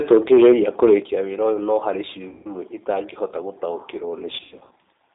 ngĩgeria kũrĩkia wĩra ũyũ no harĩ ciũria imwe itangĩhota gũtaũkĩrũo nĩcio